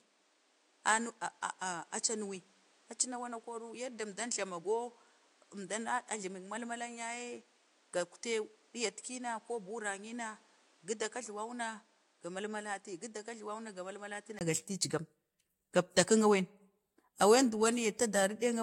anu anu wi, aci nawana, koro yadda əmdan jlamag o əmdan na jlamin mai makan ya ye gattee ɗiyatkina ko bukran nyina, gidau kajluwani na ga malmalati, gədan kajluwa nina ga malmalati na gajlticgam, Gaptakən awain, awain ɗawan ya ta dari awan